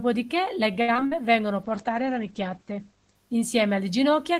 Dopodiché le gambe vengono portare rannicchiate, insieme alle ginocchia